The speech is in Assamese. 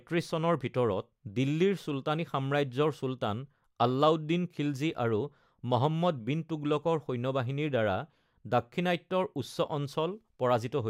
চনৰ ভিতৰত দিল্লীৰ চুলতানী সাম্ৰাজ্যৰ চুলতান আলাউদ্দিন খিলজী আৰু মহম্মদ বিন তুগলকৰ সৈন্যবাহিনীৰ দ্বাৰা দাক্ষিণাত্যৰ উচ্চ অঞ্চল পৰাজিত